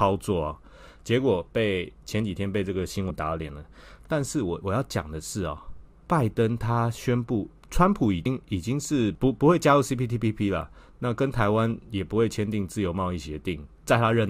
操作啊，结果被前几天被这个新闻打脸了。但是我我要讲的是啊。拜登他宣布，川普已经已经是不不会加入 CPTPP 了，那跟台湾也不会签订自由贸易协定，在他任